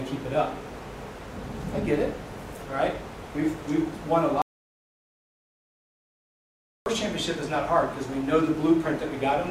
to keep it up. I get it. right? we right? We've, we've won a lot first championship is not hard because we know the blueprint that we got them